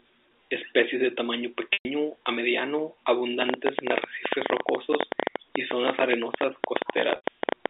Especies de tamaño pequeño a mediano, abundantes en arrecifes rocosos y zonas arenosas costeras.